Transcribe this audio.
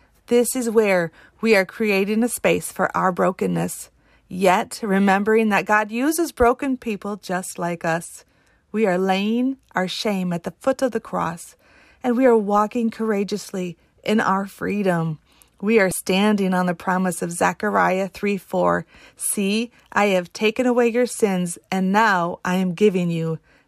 This is where we are creating a space for our brokenness, yet remembering that God uses broken people just like us. We are laying our shame at the foot of the cross, and we are walking courageously in our freedom. We are standing on the promise of Zechariah 3 4. See, I have taken away your sins, and now I am giving you